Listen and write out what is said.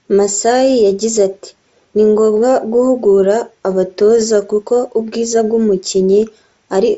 Masai yagize ati “Ni ngombwa guhugura abatoza kuko ubwiza bw’umukinnyi ari